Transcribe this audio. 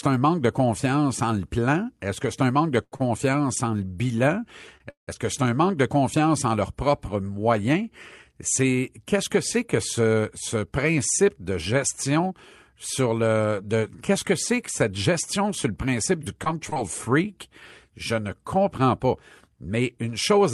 c'est un manque de confiance en le plan? Est-ce que c'est un manque de confiance en le bilan? Est-ce que c'est un manque de confiance en leurs propres moyens? C'est qu'est-ce que c'est que ce, ce principe de gestion sur le de qu'est-ce que c'est que cette gestion sur le principe du control freak? Je ne comprends pas. Mais une chose